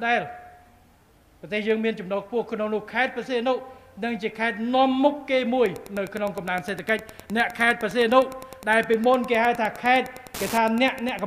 និងជាខេត្តនាំមុខគេមួយនៅក្នុងកំណើនសេដ្ឋកិច្ចអ្នកខេត្តបរសេនុដែលពីមុនគេហៅថាខេត្តគេថាអ្នកអ្នកក